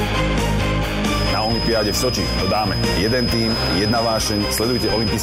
Olympiáde v Soči. To dáme. Jeden tým, jedna vášeň. Sledujte olympijské